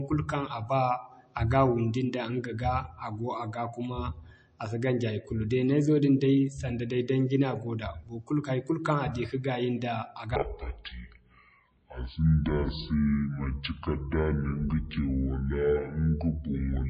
kulu kaŋ a ba, a ga wundi nda ɲga ga, a go a ga kuma a si ganji haikulu. Deene izo din day, sanda day danji no a go da haikulu kaŋ a di ka gaayi nda, a ga pati a sinda a se manci kala da na ɲga ce wala ɲga boŋ wala